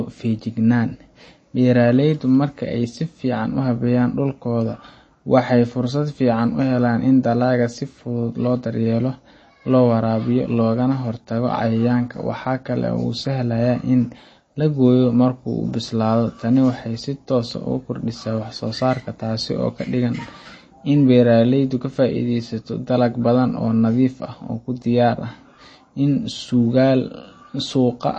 feejignaan. Beeraleydu marka ay si fiican u habeeyaan dhulkooda, waxay fursad fiican u helaan in dalagga si fudud loo daryeelo, loo waraabiyo, loogana hortago cayayaanka. Waxa kale oo ay sahlaysaa in la gooyo marka uu bislaado. Tani waxay si toos ah u kordhisaa wax-soo-saarka, taasoo ka dhigan in beeraleydu ka faa’iideysto dalag badan oo nadiif ah oo u diyaar ah in suuqa